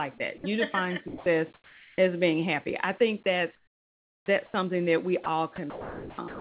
like that. You define success as being happy. I think that's that's something that we all can learn from